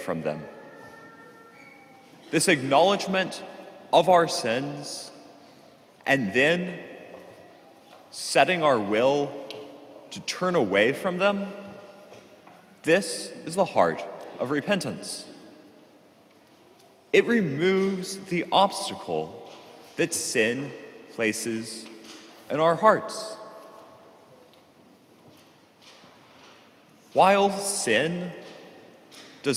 from them. This acknowledgement of our sins, and then setting our will to turn away from them, this is the heart of repentance. It removes the obstacle that sin places in our hearts. While sin does